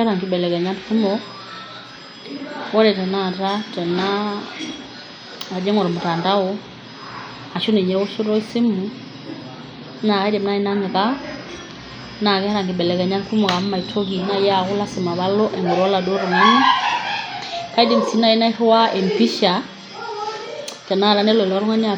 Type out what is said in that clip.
nkibelekenyat kumok ore tenakata tenaa ajing' ormutandao ashu ninye ewoshoto esimu naa kaidim nai nanyikaa naa keeta nkibelekenyat kumok amu maitoki nai aaku lazima paalo aing'oru oladuo tung'ani. Kaidim sii nai nairiwaa pisha tenakata nelo likai tung'ani